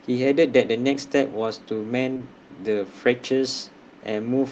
he added that the next step was to mend the fractures and move